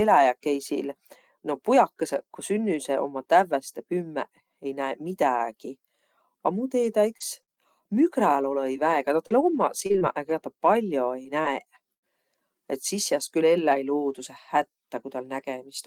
eläjäkeisil nu pujakõsõq ku sünnüseq, ommaq tävveste pümmeq, ei näeq midägiq. A mu teedäq iks mügräl olõ-i väega aga täl ommaq silmäq, agaq ega tä pall'o ei näeq. Et sis jääs külq elläi luudusõh hättä, ku täl nägemist